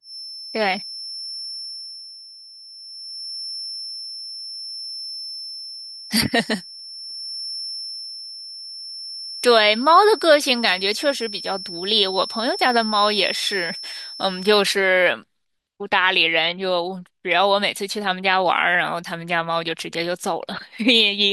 对。对，猫的个性感觉确实比较独立。我朋友家的猫也是，嗯，就是不搭理人，就只要我每次去他们家玩儿，然后他们家猫就直接就走了，一一